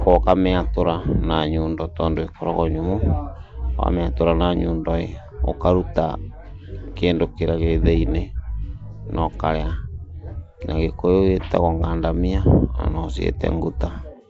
ũkamĩatũra na nyundo tondũ ĩkoragwo nyũmũ, wamĩatũra na nyundo ĩ, ũkaruta kĩndũ kĩrĩa gĩ thĩiniĩ, na ũkarĩa. Na gĩkũyũ ĩtagwo ngandamia, na no ũciĩte nguta.